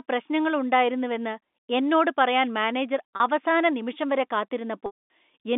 പ്രശ്നങ്ങൾ ഉണ്ടണ്ടായിരുന്നെവെന്ന് എന്നോട് പറയാൻ മാനേജർ അവസാന നിമിഷം വരെ കാത്തിരുന്നപ്പോൾ